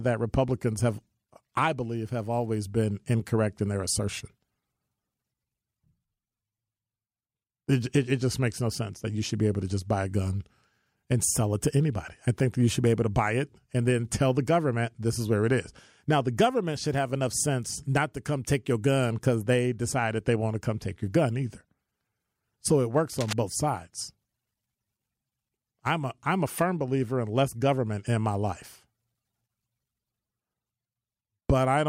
that, Republicans have, I believe, have always been incorrect in their assertion. It, it, it just makes no sense that you should be able to just buy a gun and sell it to anybody. I think that you should be able to buy it and then tell the government this is where it is. Now, the government should have enough sense not to come take your gun because they decided they want to come take your gun either. So it works on both sides. I'm a I'm a firm believer in less government in my life. But I